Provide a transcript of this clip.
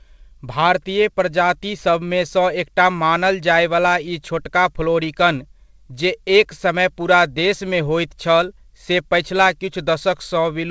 भारतीय प्रजातिसभमेसँ एकटा मानल जायवला ई छोटका फ्लोरिकन, जे एक समय पूरा देशमे होइत छल, से पछिला किछु दशकसँ